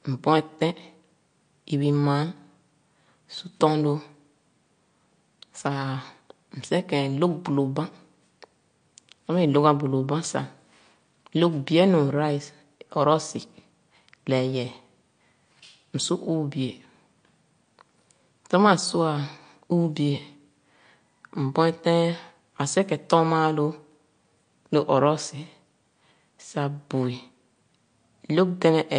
M’buetēn ibi maa su tɔn lōō sah msēkēn lōg bu lō bān. Sor maa lōga bu lō bān sah, lōg bi’e nu rice, ɔrɔɔsi, lɛɛ yɛɛ. Msu iiii bice. Sor maa sua iiii bi’e, m’bueten, sah sēkēn tɔn maa lōō lō ɔrɔɔsi sah bu’i, log dɛnɛ